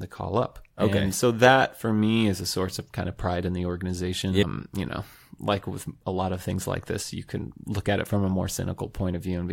the call up. Okay, and so that for me is a source of kind of pride in the organization. um, you know like with a lot of things like this, you can look at it from a more cynical point of view and be